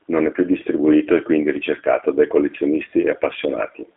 Non è più distribuito e quindi ricercato dai collezionisti e appassionati.